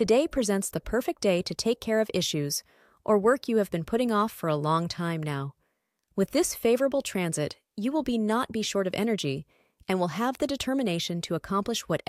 today presents the perfect day to take care of issues or work you have been putting off for a long time now. With this favorable transit, you will be not be short of energy and will have the determination to accomplish whatever